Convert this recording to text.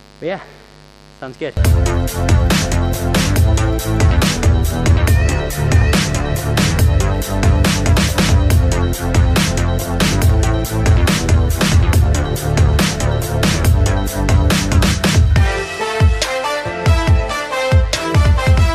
But yeah, Sounds good.